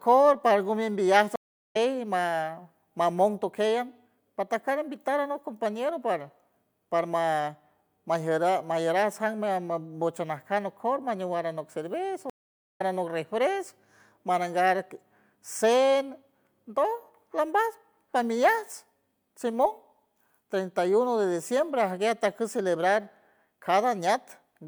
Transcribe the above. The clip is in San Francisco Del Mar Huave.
nokoj par gumi mbiyajts atokey ma mamon tokey an pajta ca invitar anok compañero para parma ma- mayierants jan bocho najkan noj kor mayeran para anop cerves anop refres marangar cen doj lambaj parmiyajts simon trienta y uno de diciembre ajgue ajtakuj celebrar cada añak